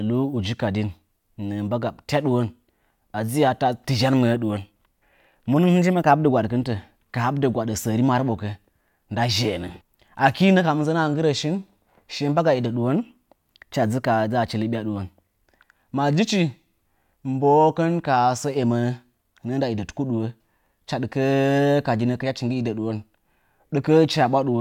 Aluu uji kadin nəə mbagaa tya ɗuwo a dzɨ tɨzyai ɗuwon. Mu nɨn njiməm ka haɓɨdə gwaɗkɨntə? Ka habɨdə gwa ɗchi səri zhe'ənə nda marbokə. Akii nə kam ɨnzɨnəa nggɨrə shin hɨcha dzɨka haa dzaacha liɓya ɗuwon. Ma jichi, mbo'əəkən ka ha sə eməə, nə'ə nda idə tuku ɗuwo, hɨcha ɗikəə kadinə kɨryachi nggɨ tɨzə ɗuwon. Ɗɨkəəchi a ɓwa ɗuwo